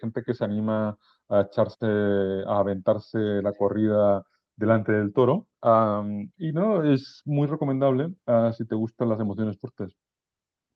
gente que se anima a echarse, a aventarse la corrida delante del toro. Am, y no, es muy recomendable ah, si te gustan las emociones fuertes.